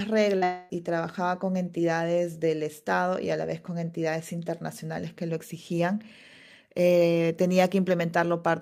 reglas y trabajaba con entidades del Estado y a la vez con entidades internacionales que lo exigían, eh, tenía que implementarlo parte